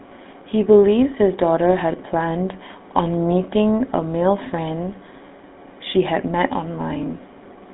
he believes his daughter had planned on meeting A male friend she had met online